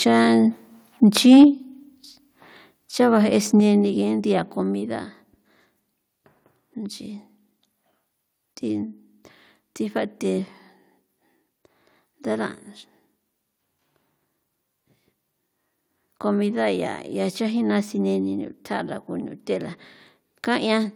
cha nchi chava je' sineni ge nthia comida nche thi thi facthe ndaran' comida ya ya chajina sineni niutjara ko niuthela ka'ian